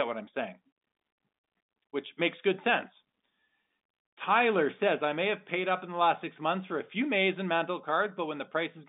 what I'm saying. Which makes good sense. Tyler says, I may have paid up in the last six months for a few Mays and Mantle cards, but when the prices